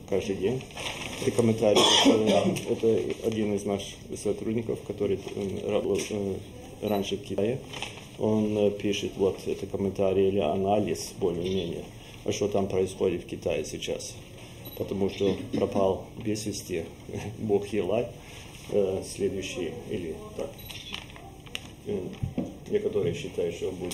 каждый день. Это комментарий, э, это один из наших сотрудников, который работал раньше в Китае. Он пишет вот это комментарий или анализ более-менее, а что там происходит в Китае сейчас. Потому что пропал без вести Бог Елай, следующий или так. Некоторые считают, что он будет